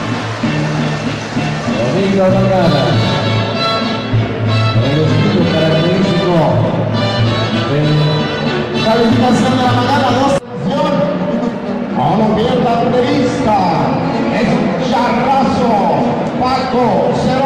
El estilo característico la calificación de la manada, dos bien, vista Es un charrazo. Paco